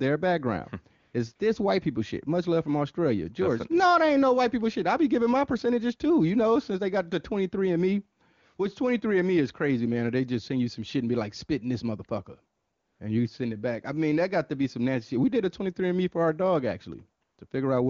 their background. Hmm. Is this white people shit? Much love from Australia. George, no, there ain't no white people shit. I be giving my percentages too, you know, since they got to 23 and me. Which 23 and me is crazy, man. Or they just send you some shit and be like, spitting this motherfucker. And you send it back. I mean, that got to be some nasty shit. We did a 23 and me for our dog, actually to figure out